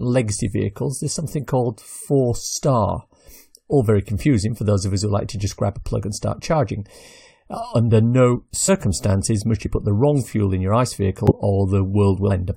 legacy vehicles, there's something called four star. All very confusing for those of us who like to just grab a plug and start charging. Uh, under no circumstances must put the wrong fuel in your ice vehicle, or the world will end,